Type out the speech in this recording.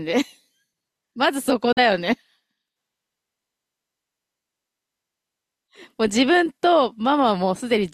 で。まずそこだよね。もう自分とママはもうすでに